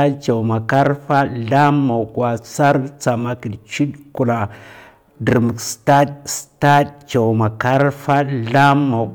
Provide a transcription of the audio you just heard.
chaw, makar, fad, zlam, mokwa, tsarrd, tsamakid, chudè, kulla. dr'mak stad. stad, chaw, makar, fad, zlam,